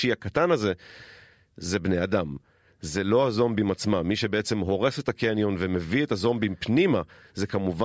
הקטן הזה זה בני אדם. זה לא הזומבים עצמם, מי שבעצם הורס את הקניון ומביא את הזומבים פנימה, זה כמובן